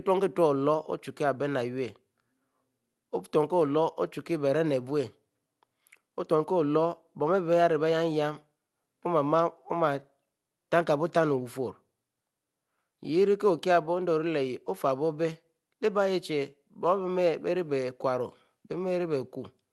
Otnikie-oloro ochuiki abeniyu, otnki loro ochie abeniwu, otnkie oloro bonabieh beyien yien, ma-mar omtankib wufurro, yehirikkiehbo ofihbo bie, leh-bieyehchi bon abieh mieh bieribkuro biebmei biee ribiku,